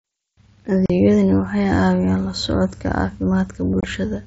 Adeegyadani waxay caawiyaan la socodka caafimaadka bulshada.